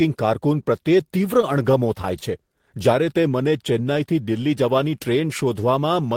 કારકુન પ્રત્યે તીવ્ર અણગમો થાય છે જ્યારે તે મને ચેન્નઈથી દિલ્હી જવાની ટ્રેન શોધવામાં